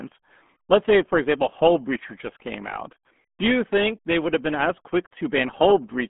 Let's say, for example, Hull Breacher just came out. Do you think they would have been as quick to ban Hull